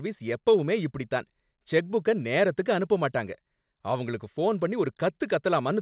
service எப்பவுமே இப்படித்தான், cheque புக்க நேரத்துக்கு அனுப்ப மாட்டாங்க, அவங்களுக்கு ஃபோன் பண்ணி ஒரு கத்து கத்தலாமான்னு